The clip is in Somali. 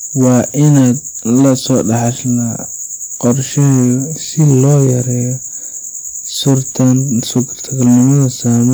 waa in si taxadar leh loo qorsheeyaa si loo yareeyo suurtagalnimada